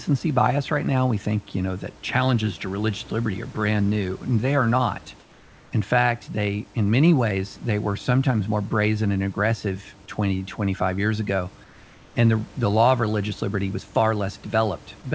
recency bias right now. We think, you know, that challenges to religious liberty are brand new, and they are not. In fact, they, in many ways, they were sometimes more brazen and aggressive 20, 25 years ago. And the, the law of religious liberty was far less developed. But